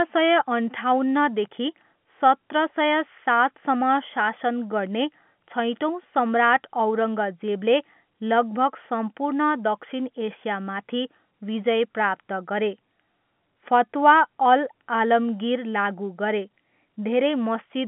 सय अन्ठाउन्नदेखि सत्र सय सातसम्म शासन गर्ने छैटौँ सम्राट औरङ्गजेबले लगभग सम्पूर्ण दक्षिण एसियामाथि विजय प्राप्त गरे, फतवा अल आलमगिर लागु गरे, धेरै मस्जिदहरू